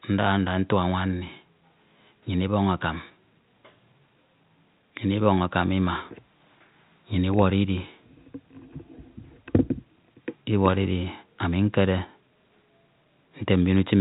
ndahada ntuak nwan mmi nnyin ibọñ akam, nnyin ibọñ akam ima nnyin iwọrọ idi iwọrọ idi iwọrọ idi ami nkere nte mbin utim